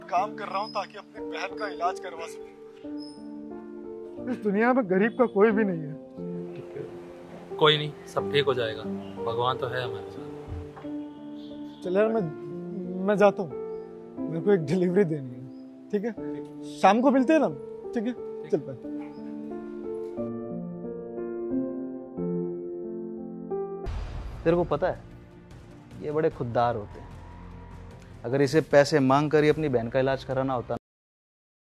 काम कर रहा हूँ ताकि अपनी बहन का इलाज करवा सकूं। इस दुनिया में गरीब का कोई भी नहीं है कोई नहीं सब ठीक हो जाएगा भगवान तो है हमारे साथ चल यार मैं मैं जाता हूँ मेरे को एक डिलीवरी देनी है ठीक है शाम को मिलते हैं ना ठीक है चल पाए तेरे को पता है ये बड़े खुददार होते हैं अगर इसे पैसे मांग कर ही अपनी बहन का इलाज कराना होता